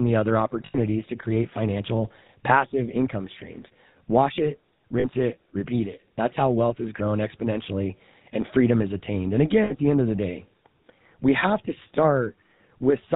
the other opportunities to create financial passive income streams. Wash it, rinse it, repeat it. That's how wealth is grown exponentially and freedom is attained. And again, at the end of the day, we have to start with some